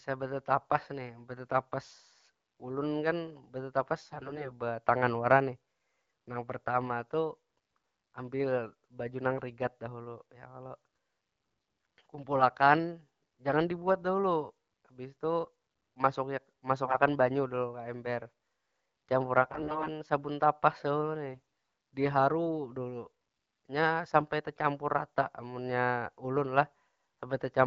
misalnya betetapas nih, betetapas, ulun kan betetapas betangan wara nih. Nang pertama tu, ambil baju nang rigat dahulu ya kalo? Kumpul akan jangan dibuat dahulu. Habis tu, masuki akan banyu dulu ka ember. Campur akan lawan sabun tapas ya kalo ni. Diharu dulu nya sampai tecampur rata amunnya ulun lah, sampai tecampur